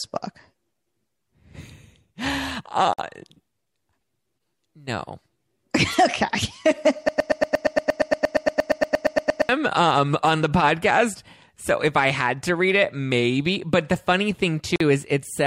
book? Uh, no. okay. him um, on the podcast. So if I had to read it, maybe. But the funny thing too is it said